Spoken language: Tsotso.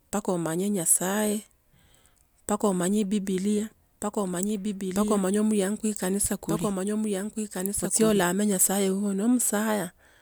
mpaka omanye nyasaye ,mpaka omanye bibilia, mpaka omanye muliango kwe kanisa kuli. Ochee olamile nyasaye no omusaya